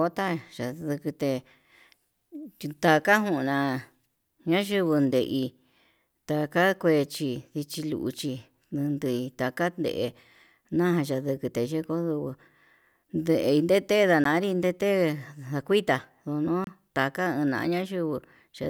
ndukute chinkata kuna'a nayungu ngue taka kuna'a lichi luchi takatei nada ndikiti yukuu ndei ndete ndandi ndete kuita ndono ndakan ñana yuu,